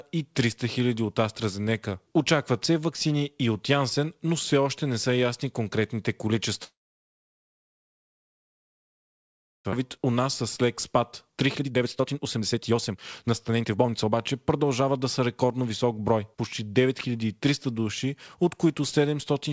и 300 000 от AstraZeneca. Очакват се вакцини и от Янсен, но все още не са ясни конкретните количества. COVID у нас са с лек спад. 3988. Настанените в болница обаче продължават да са рекордно висок брой – почти 9300 души, от които